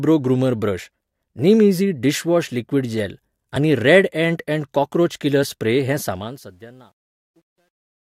eyebrow groomer brush, निमईझी dishwash liquid gel आनी red ant and cockroach killer spray हें सामान सध्या ना, उपकार करून तें